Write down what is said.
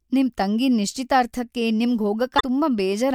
ನಿಮ್ ತಂಗಿ ನಿಶ್ಚಿತಾರ್ಥಕ್ಕೇ ನಿಮ್ಗ್ ಹೋಗಕ್ಕಾಗ್ಲಿಲ್ವಲ ತುಂಬಾ ಬೇಜಾರಾಯ್ತು.